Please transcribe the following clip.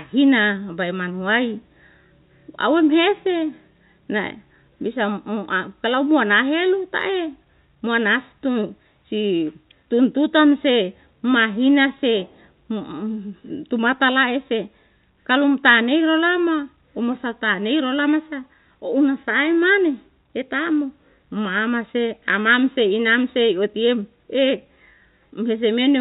mahina bae manuai aumhese na bisa ma um a kalau mua nahelu uta e, mua nastu si tuntutan se mahina se tu mata la ese kalum tani ralamo umusatani rolamasa unasaemane etamo mamase, amamse, inamse, uteam e. Mesemenum